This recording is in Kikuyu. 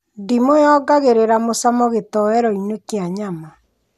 Ndimũ yongagĩrĩra mũcamo gĩtowero-inĩ kĩa nyama